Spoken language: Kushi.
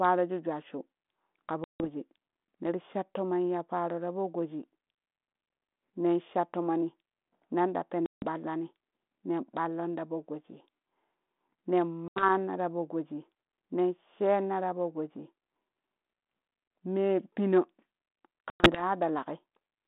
paroja jwasshu ƙapo goji neri sha tomon ya paro ka po goji nen sha tomoni na nenɗa pena ɓallani nen ɓallon tapo goji nen manna ra po goji nen shenna rapo goji me bino raya ɗalaki